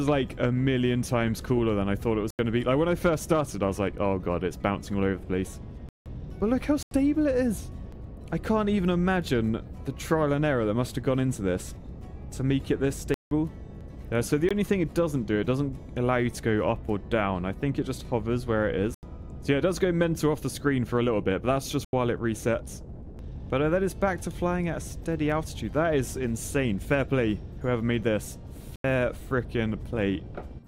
like a million times cooler than I thought it was going to be. Like when I first started, I was like, oh god, it's bouncing all over the place. But look how stable it is. I can't even imagine the trial and error that must have gone into this to make it this stable. Uh, so the only thing it doesn't do, it doesn't allow you to go up or down. I think it just hovers where it is. So yeah, it does go mental off the screen for a little bit, but that's just while it resets. But uh, it's back to flying at a steady altitude. That is insane. Fair play, whoever made this. Fair frickin' play.